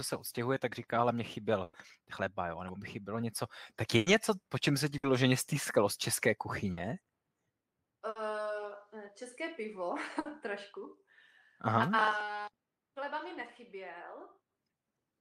se odstěhuje, tak říká, ale mě chyběl chleba, jo, nebo mi chybělo něco. Tak je něco, po čem se ti vyloženě stýskalo z české kuchyně? Uh, české pivo, trošku. Aha. A chleba mi nechyběl,